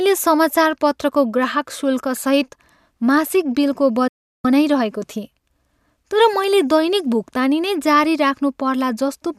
मैले समाचारपत्रको ग्राहकशुल्कसहित मासिक बिलको बजेट बनाइरहेको थिएँ, तर मैले दैनिक भुक्तानी नै जारी राख्नुपर्ला जस्तो